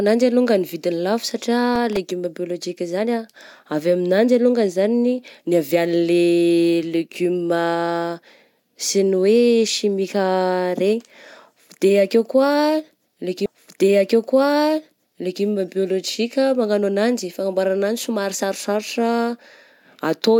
ananjy alongany ny vidiny lafo satria legioma biôlojika zany ah avy amin'anjy alongany zany ny niavihagny le legioma sy ny hoe simika regny, de akeo koa legioma biôlojika magnano ananjy, fanamboarana ananjy somary sarosarotra atao